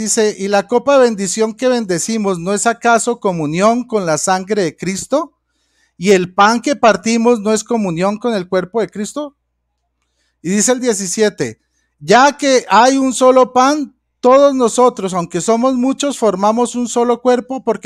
dice, ¿y la copa de bendición que bendecimos no es acaso comunión con la sangre de Cristo? ¿Y el pan que partimos no es comunión con el cuerpo de Cristo? Y dice el 17, ya que hay un solo pan, todos nosotros, aunque somos muchos, formamos un solo cuerpo porque